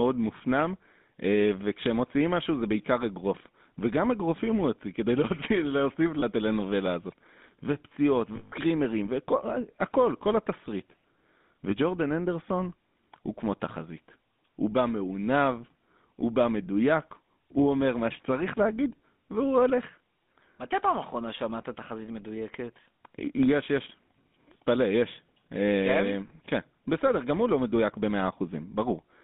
מאוד מופנם, אה, וכשהם מוציאים משהו זה בעיקר אגרוף. וגם אגרופים הוא הוציא כדי להוציא, להוסיף לטלנובלה הזאת. ופציעות, וסקרימרים, והכול, כל התסריט. וג'ורדן אנדרסון הוא כמו תחזית. הוא בא מעונב, הוא בא מדויק, הוא אומר מה שצריך להגיד, והוא הולך. מתי פעם אחרונה שמעת תחזית מדויקת? יש, יש. תתפלא, יש. אה, כן? כן. בסדר, גם הוא לא מדויק ב-100%, ברור.